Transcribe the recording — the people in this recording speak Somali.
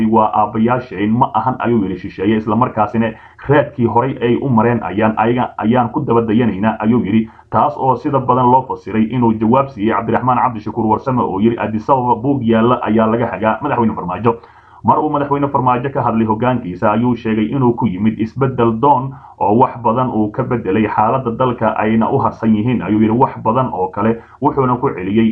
waa aabbayaasha ma ahan ayuu yidhi shisheeye islamarkaasina raadkii horay ay u mareen ayaan ayaan ku daba dayanaynaa ayuu yidhi taas oo sida badan loo fasiray inuu jawaab siiyey cabdiraxmaan cabdishakuur warsame oo yidhi addisababa buug yaalla ayaa laga hagaa madaxweyne farmaajo mar uu madaxweyne farmaajo ka hadlay hogaankiisa ayuu sheegay inuu ku yimid isbeddel doon oo wax badan uu ka beddelay xaaladda dalka ayna u harsan yihiin ayuu yidhi wax badan oo kale wuxuuna ku celiyey